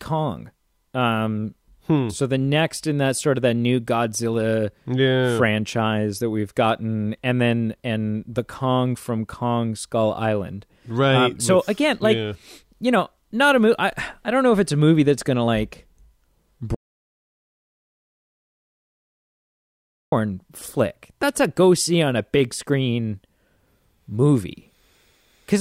Kong. Um, hmm. so the next in that sort of that new Godzilla yeah. franchise that we've gotten, and then and the Kong from Kong Skull Island. Right. Um, so with, again, like yeah. you know, not a movie. I I don't know if it's a movie that's gonna like break popcorn flick. That's a go see on a big screen movie because